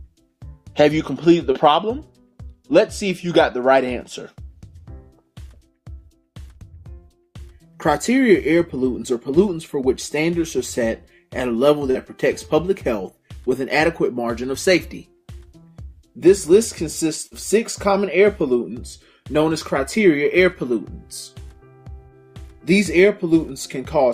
Have you completed the problem? Let's see if you got the right answer. Criteria air pollutants are pollutants for which standards are set at a level that protects public health with an adequate margin of safety. This list consists of six common air pollutants known as criteria air pollutants. These air pollutants can cause